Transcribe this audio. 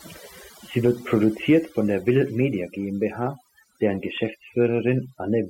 Sie wird produziert von der Will Media GmbH, deren Geschäftsführerin Anne